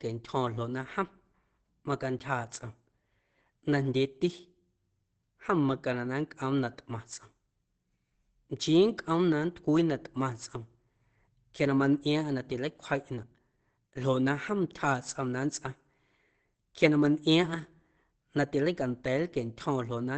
lquieꞌntyjo̱o̱ⁿ ljoꞌ na jom macantyjaaꞌ tsꞌoom najndyeeti jom macaⁿnaꞌ na nncꞌoom na tꞌmaⁿ tsꞌoom nchii nncꞌoom na nntcwii na tꞌmaⁿ tsꞌoom quia na mantꞌiaaⁿꞌaⁿ na tileicwjiꞌnaꞌ ljoꞌ na jom ntyjaaꞌ tsꞌoom na nntsꞌaaⁿ quia na mantꞌiaaⁿꞌaⁿ na tileicanda̱a̱ na nlquieꞌntyjo̱o̱ⁿ ljoꞌ na